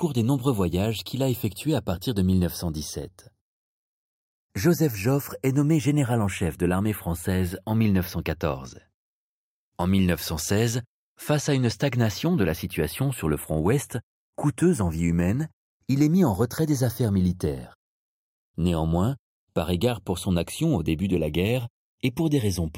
cours des nombreux voyages qu'il a effectués à partir de 1917. Joseph Joffre est nommé général en chef de l'armée française en 1914. En 1916, face à une stagnation de la situation sur le front ouest, coûteuse en vie humaine, il est mis en retrait des affaires militaires. Néanmoins, par égard pour son action au début de la guerre et pour des raisons